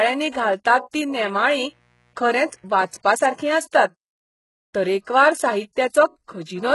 घालतात तीं नेमाळीं खरेंच वाचपासारकीं आसतात. तरेकवार साहित्याचो खजिनोच